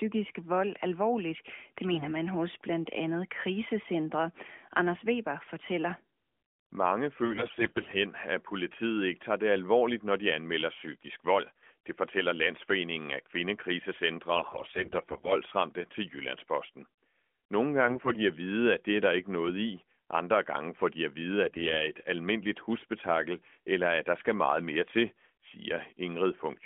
psykisk vold alvorligt, det mener man hos blandt andet krisecentre. Anders Weber fortæller. Mange føler simpelthen, at politiet ikke tager det alvorligt, når de anmelder psykisk vold. Det fortæller Landsforeningen af Kvindekrisecentre og Center for Voldsramte til Jyllandsposten. Nogle gange får de at vide, at det er der ikke noget i, andre gange får de at vide, at det er et almindeligt husbetakkel, eller at der skal meget mere til, siger Ingrid Funk